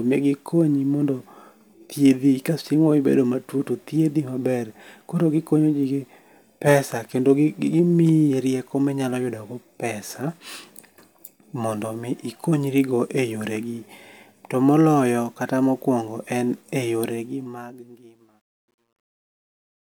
mi gikonyi mondo thiedhi ka chieng' moro ibedo matuo to dhiedhi maber. Koro gikonyo ji gi pesa kendo gimiyi rieko minyalo yudo godo pesa mondo mi ikonyri go e yore gi. To moloyo kata mokwongo en yoregi mag ngima e yore gi mag